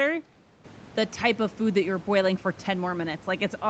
the type of food that you're boiling for 10 more minutes like it's